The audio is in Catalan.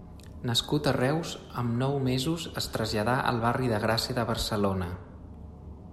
Nascut a Reus, amb nou mesos es traslladà al barri de Gràcia de Barcelona.